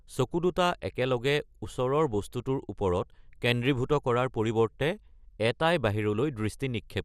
চকু দুটা একেলগে ওচৰৰ বস্তুটোৰ ওপৰত কেন্দ্ৰীভূত কৰাৰ পৰিৱৰ্তে এটাই বাহিৰলৈ দৃষ্টি নিক্ষেপ